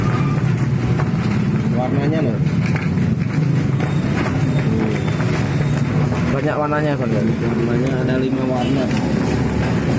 warnanya loh hmm. banyak warnanya kan warnanya ada lima warna